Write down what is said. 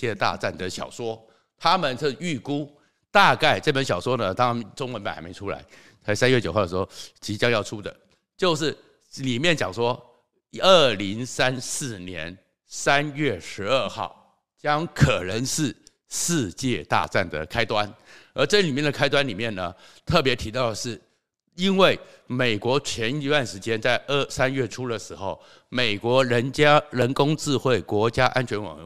界大战的小说》。他们是预估，大概这本小说呢，当然中文版还没出来，在三月九号的时候即将要出的，就是里面讲说，二零三四年三月十二号。将可能是世界大战的开端，而这里面的开端里面呢，特别提到的是，因为美国前一段时间在二三月初的时候，美国人家人工智慧国家安全委员